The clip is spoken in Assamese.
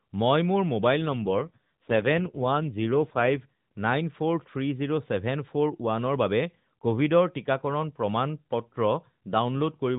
মই মোৰ mobile number seven one zero five nine four three zero seven four ওৱানৰ বাবে কভিডৰ টিকাকৰণ প্ৰমাণ-পত্ৰ ডাউনল'ড কৰিব